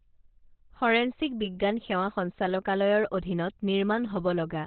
forensic বিজ্ঞান সেৱা সঞ্চালকালয়ৰ অধীনত নিৰ্মাণ হব লগা